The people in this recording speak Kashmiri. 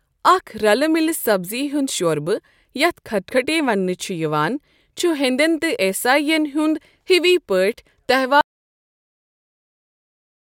اکھ رَلہٕ مِلہٕ سبزی ہنٛد شۄربہٕ، یَتھ کھٹکھٹے ونٛنہٕ چھ یوان، چھ ہینٛدٮ۪ن تہٕ عیٖسٲیِن ہنٛد ہِوی پٲٹھۍ تہوار